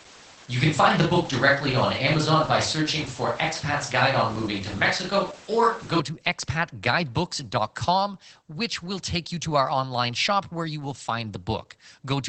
You can find the book directly on Amazon by searching for Expat's Guide on Moving to Mexico or go to expatguidebooks.com, which will take you to our online shop where you will find the book. Go